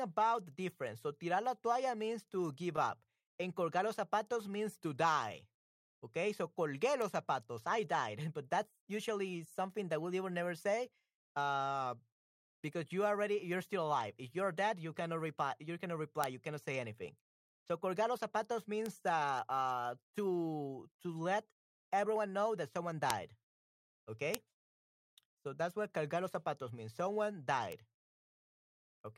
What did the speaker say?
about the difference. So tirar la toalla means to give up. Encolgar los zapatos means to die. Okay, so colgué los zapatos. I died. But that's usually something that we will never say uh, because you already, you're still alive. If you're dead, you cannot reply. You cannot reply. You cannot say anything. So colgar los zapatos means uh, uh, to, to let everyone know that someone died. Okay? So that's what colgar los zapatos means. Someone died